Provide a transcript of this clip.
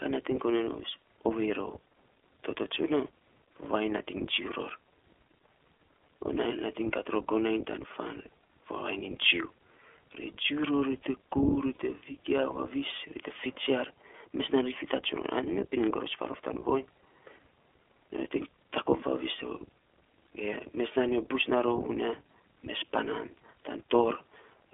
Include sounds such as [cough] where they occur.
nating [unintelligible] ovei rou toto tsonyo vain jiu ror. [unintelligible] nating ko kat ror gonen tan fan fo vainy iny jiu, ri jiu ror, ri te kuu, ri te vegiau vavis, ri te fijiar. Mes nainy ri fifatsuts ror, ai nyo pinin goros farof tan voiny, nyo nating takop vavis [unintelligible] mes nainy nyo bus vavis, ge mes nainy nyo bus naa rou uya mes panan tan torr